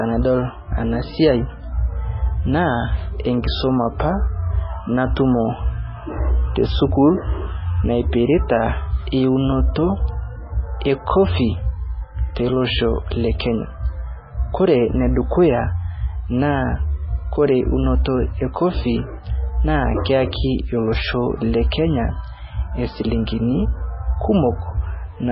tanadol ana siai naa nkisuma apa natumo teskul napirita eunoto coffee telosho lekenya kore nedukuya, naa Kore unoto cs] coffee naa keyaki olosho lekenya silingini kumok